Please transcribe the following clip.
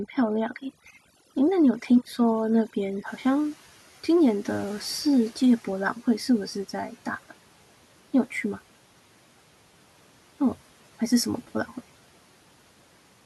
漂亮诶。诶，那你有听说那边好像今年的世界博览会是不是在大阪？你有去吗？嗯，还是什么博览会？